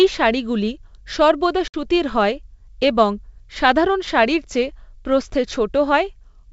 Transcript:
এই শাড়িগুলি সর্বদা সুতির হয় এবং সাধারণ শাড়ির চেয়ে প্রস্থে ছোট হয়,